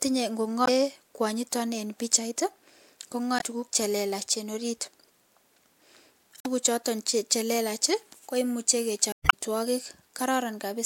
tinye kongae kwanyiton en bichait kongae tuguk chelelach en orit akutuguk choton chelelach koimuchi kechapen amitwokik kararan kabisa